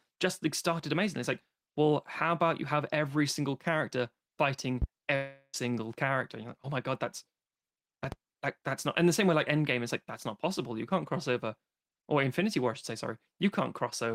Justice League started amazingly. It's like, well, how about you have every single character fighting single character? And you're like, oh my god, that's that that that's not. And the same way, like Endgame, it's like that's not possible. You can't cross over, or Infinity War, I should say. Sorry, you can't cross